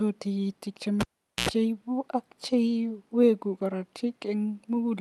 tigitik chemengechen che ipe ak che iwegu korotik ing muguleldo.